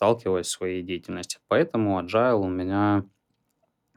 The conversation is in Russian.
сталкиваюсь в своей деятельности. Поэтому agile у меня,